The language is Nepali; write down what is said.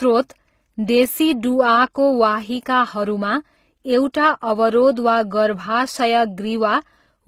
स्रोत डेसिडुआको वाहिकाहरूमा एउटा अवरोध वा गर्भाशय ग्रीवा